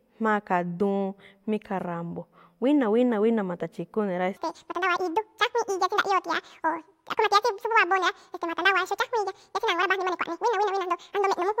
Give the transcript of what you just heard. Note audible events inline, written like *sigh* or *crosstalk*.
jma̱á khaa duun, mí ikhaa ra̱mbo̱, buína̱, buína̱, buína̱ ma̱ta̱chikú ne̱ rá, e̱ste̱e̱, ma̱ta̱ndáwa̱á idú, chájwíin iya, tsí ndaꞌdóo thia̱á, *noise* o a̱ꞌkhue̱n ma̱thia̱á tsí phú waboo ne̱ rá, ma̱ta̱ndáwa̱á xóó chájwíin *noise* iya, ya tsí na̱nguá rá, mbájndi máꞌ ne̱ kuaꞌnii, buína̱, buína̱, buína̱, jndo ajndo̱ *noise* me̱ꞌno̱ mújúun